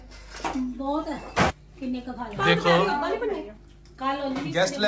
बहुत है किन्ने का खा लिया देखो गेस्ट ਲੈ